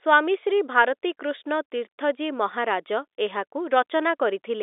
ସ୍ୱାମୀ ଶ୍ରୀ ଭାରତୀକୃଷ୍ଣ ତୀର୍ଥଜୀ ମହାରାଜ ଏହାକୁ ରଚନା କରିଥିଲେ